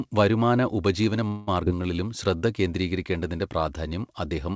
വരുമാന ഉപജീവന മാർഗ്ഗങ്ങളിലും ശ്രദ്ധ കേന്ദ്രീകരിക്കേണ്ടതിന്റെ പ്രാധാന്യം അദ്ദേഹം